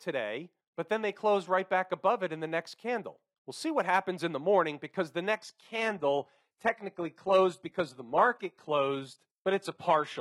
today, but then they closed right back above it in the next candle. We'll see what happens in the morning because the next candle technically closed because the market closed, but it's a partial.